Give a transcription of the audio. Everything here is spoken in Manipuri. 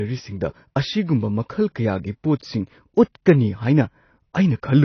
ꯒꯦꯜꯂꯔꯤꯁꯤꯡꯗ ꯑꯁꯤꯒꯨꯝꯕ ꯃꯈꯜ ꯀꯌꯥꯒꯤ ꯄꯣꯠꯁꯤꯡ ꯎꯠꯀꯅꯤ ꯍꯥꯏꯅ ꯑꯩꯅ